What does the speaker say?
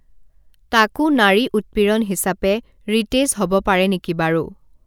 তাকো নাৰী উৎপীড়ন হিচাপে ৰিতেশ হব পাৰে নেকি বাৰু